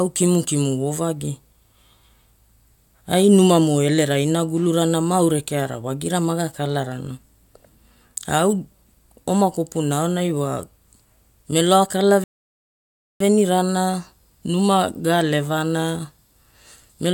au kimukimu voovagi. Ai numamo elerai inagulura na ma au rekeara wagira maga kalarana. Au oma kopuna aonai wa melo akalavenirana, numa ga alevana, melo